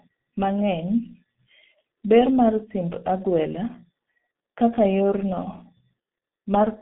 mang'eny, ber mar simb agwela, kaka yorno